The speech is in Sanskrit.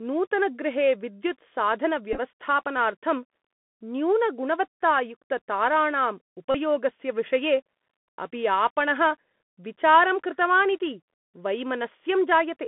नूतनगृहे विद्युत्साधनव्यवस्थापनार्थं न्यूनगुणवत्तायुक्तताराणाम् उपयोगस्य विषये अपि आपणः विचारं कृतवान् इति वैमनस्यं जायते।